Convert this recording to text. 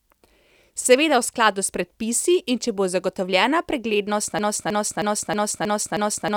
Seveda v skladu s predpisi in če bo zagotovljena preglednost